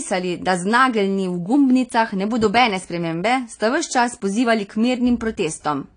napisali, da z nageljni v gumbnicah ne bo nobene spremembe, ste ves čas pozivali k mirnim protestom.